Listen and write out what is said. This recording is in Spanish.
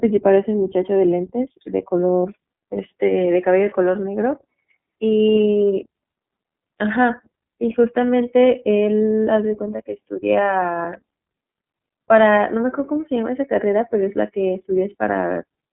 principal es el muchacho de lentes, de color, este, de cabello de color negro. Y, ajá, y justamente él haz de cuenta que estudia para, no me acuerdo cómo se llama esa carrera, pero es la que estudias para